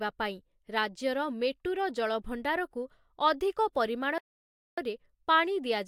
ପାଇଁ ରାଜ୍ୟର ମେଟ୍ଟୂର ଜଳଭଣ୍ଡାରକୁ ଅଧିକ ପରିମାଣରେ ପାଣି